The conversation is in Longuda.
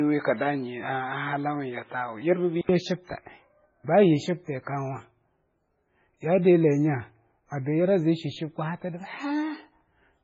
wikdanyi a halauya wibei yirba bye shibte ba yi shibte kauwa? ya deleh nya mdwiyira zai ashishibtna kwahata bh!